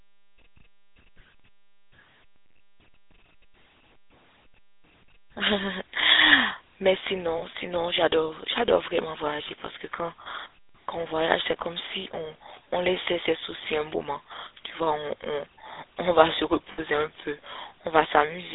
Mais sinon, sinon, j'adore, j'adore vraiment voyager parce que quand, quand on voyage, c'est comme si on, on laissait ses soucis un moment. Tu vois, on, on, on va se reposer un peu, on va s'amuser.